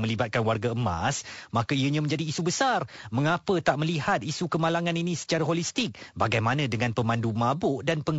melibatkan warga emas, maka ianya menjadi isu besar. Mengapa tak melihat isu kemalangan ini secara holistik? Bagaimana dengan pemandu mabuk dan